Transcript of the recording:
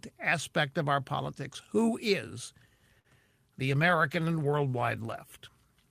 aspect of our politics who is the American and worldwide left.